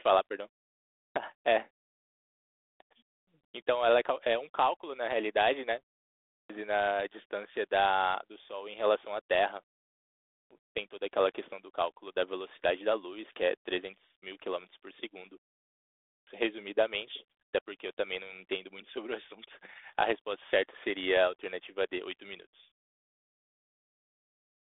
falar, perdão. É, Então, ela é cal- é um cálculo, na realidade, né? base na distância da, do Sol em relação à Terra. Então, tem toda aquela questão do cálculo da velocidade da luz, que é 300 mil quilômetros por segundo. resumidamente, até porque eu também não entendo muito sobre o assunto, a resposta certa seria a alternativa D, 8 minutos.